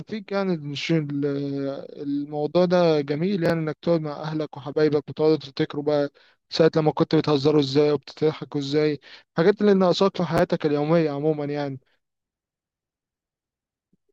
فيك يعني مش ال- الموضوع ده جميل يعني انك تقعد مع اهلك وحبايبك وتقعدوا تفتكروا بقى ساعة لما كنت بتهزروا ازاي وبتضحكوا ازاي الحاجات اللي ناقصاك في حياتك اليومية عموما يعني